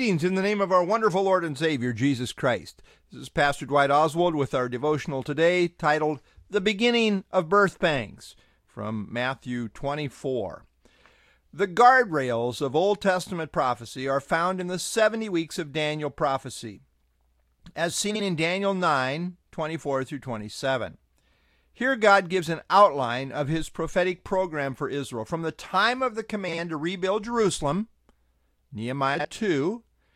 Greetings in the name of our wonderful Lord and Savior, Jesus Christ. This is Pastor Dwight Oswald with our devotional today titled The Beginning of Birth Pangs from Matthew 24. The guardrails of Old Testament prophecy are found in the 70 weeks of Daniel prophecy, as seen in Daniel 9 24 through 27. Here, God gives an outline of his prophetic program for Israel from the time of the command to rebuild Jerusalem Nehemiah 2,